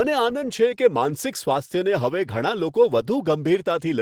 મને આનંદ છે કે માનસિક સ્વાસ્થ્યને હવે ઘણા લોકો વધુ ગંભીરતાથી